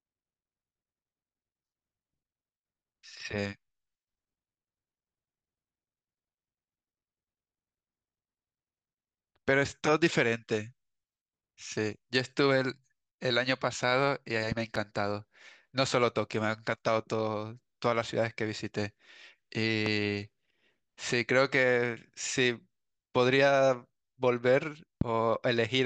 Sí. Pero es todo diferente. Sí. Yo estuve el, el año pasado y ahí me ha encantado. No solo Tokio, me ha encantado todo, todas las ciudades que visité. Y sí, creo que sí podría volver o elegir